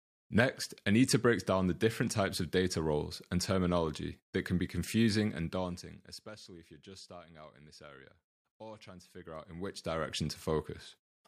Next, Anita breaks down the different types of data roles and terminology that can be confusing and daunting, especially if you're just starting out in this area or trying to figure out in which direction to focus.